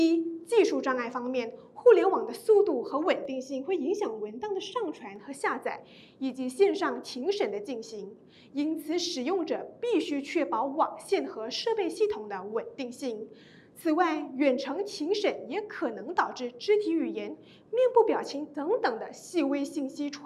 一，技术障碍方面，互联网的速度和稳定性会影响文档的上传和下载，以及线上庭审的进行。因此，使用者必须确保网线和设备系统的稳定性。此外，远程庭审也可能导致肢体语言、面部表情等等的细微信息